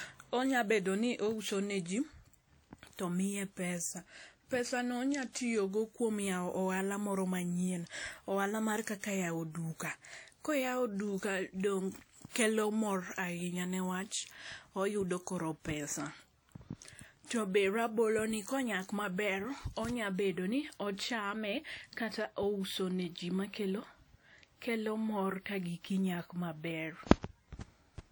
onya bedo ni ouso ne jii to miye pesa. Pesano onya tiyo go kuom yawo ohala moro manyien ohala moro kaka yawo duka koywao duka dong kelo mor ahinya niwach oyudo koro pesa . To be rabolo ni konyak maber onya bedo ni ochame kata ouse ne jii ma kelo, kelo mor ka giki nyak maber.